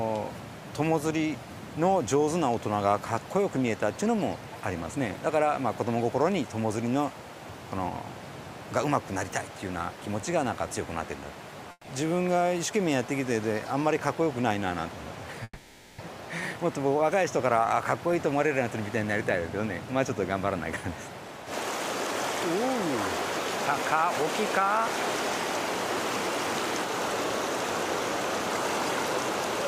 友釣りの上手な大人がかっこよく見えたっていうのもありますねだからまあ子供心に友釣りのこのがうまくなりたいっていうような気持ちがなんか強くなってるんだ自分が一生懸命やってきてであんまりかっこよくないななんて。もっと若い人からあかっこいいと思われるようなみたいになりたいけどねまあちょっと頑張らないからですおお高大きか